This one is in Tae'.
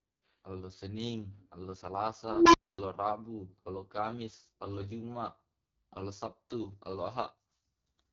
Allo sening, allo salasa, allo rabu, allo kamis, allo juma, allo sabtu, allo aha.